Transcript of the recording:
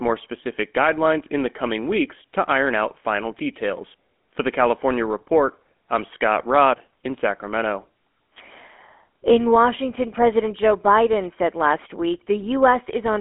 more specific guidelines in the coming weeks to iron out final details. For the California Report, I'm Scott Rodd in Sacramento. In Washington, President Joe Biden said last week the U.S. is on